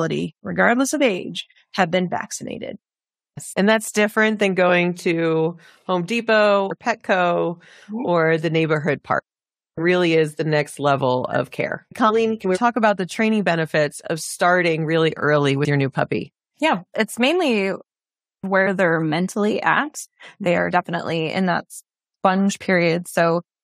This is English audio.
facility, regardless of age, have been vaccinated. Yes. And that's different than going to Home Depot or Petco or the neighborhood park. It really is the next level of care. Colleen, can we talk about the training benefits of starting really early with your new puppy? Yeah, it's mainly where they're mentally at. They are definitely in that sponge period. So